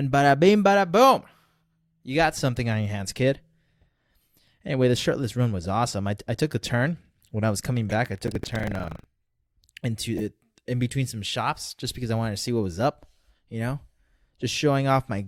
then bada bing, bada boom, you got something on your hands, kid. Anyway, the shirtless run was awesome. I, I took a turn when I was coming back. I took a turn um into in between some shops just because I wanted to see what was up, you know, just showing off my